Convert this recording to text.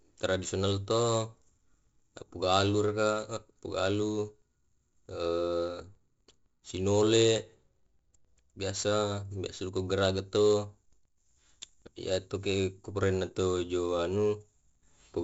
tradisional to apualur ka pualu sinole biasa biasa duka ku garaga to ya to ke ku purainna to jo anu